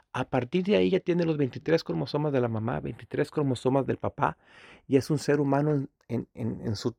a partir de ahí ya tiene los 23 cromosomas de la mamá, 23 cromosomas del papá, y es un ser humano en, en su